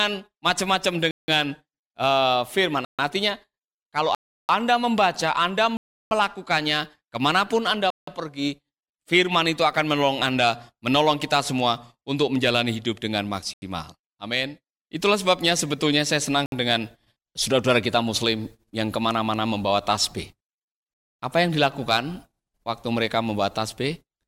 macam-macam dengan uh, firman. Artinya, kalau Anda membaca, Anda melakukannya, kemanapun Anda pergi, firman itu akan menolong Anda, menolong kita semua untuk menjalani hidup dengan maksimal. Amin. Itulah sebabnya sebetulnya saya senang dengan saudara-saudara kita muslim yang kemana-mana membawa tasbih. Apa yang dilakukan waktu mereka membawa tasbih?